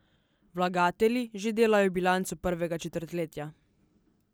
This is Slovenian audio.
Vlagatelji že delajo bilanco prvega četrtletja.